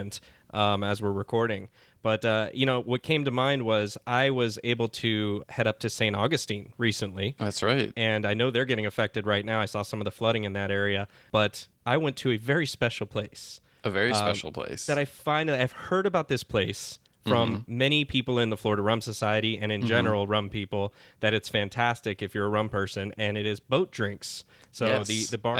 um, as we're recording. But uh, you know what came to mind was I was able to head up to St. Augustine recently. That's right. And I know they're getting affected right now. I saw some of the flooding in that area, but I went to a very special place. A very um, special place that I finally I've heard about this place from mm-hmm. many people in the Florida Rum Society and in mm-hmm. general rum people that it's fantastic if you're a rum person, and it is boat drinks. So yes. the the bar